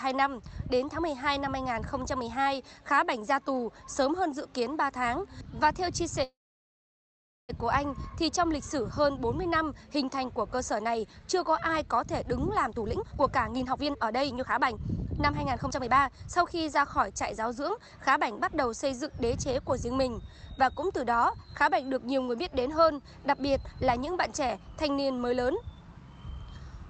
2 năm, đến tháng 12 năm 2012, Khá Bảnh ra tù sớm hơn dự kiến 3 tháng. Và theo chia sẻ của anh thì trong lịch sử hơn 40 năm hình thành của cơ sở này chưa có ai có thể đứng làm thủ lĩnh của cả nghìn học viên ở đây như Khá Bảnh. Năm 2013, sau khi ra khỏi trại giáo dưỡng, Khá Bảnh bắt đầu xây dựng đế chế của riêng mình. Và cũng từ đó, Khá Bảnh được nhiều người biết đến hơn, đặc biệt là những bạn trẻ, thanh niên mới lớn